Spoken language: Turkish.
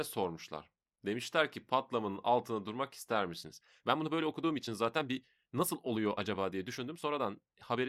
sormuşlar. Demişler ki patlamanın altına durmak ister misiniz? Ben bunu böyle okuduğum için zaten bir nasıl oluyor acaba diye düşündüm. Sonradan haberin